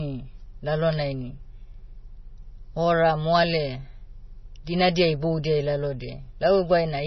lalonai ni, hora moale, dinadia iboudiai lalodiai. Lau eguai na